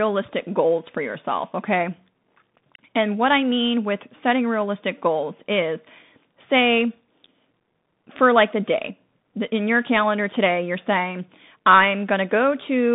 realistic goals for yourself, okay? And what I mean with setting realistic goals is say, for like the day, in your calendar today, you're saying, I'm going to go to